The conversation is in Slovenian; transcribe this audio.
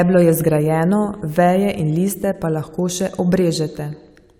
Deblo je zgrajeno, veje in liste pa lahko še obrežete.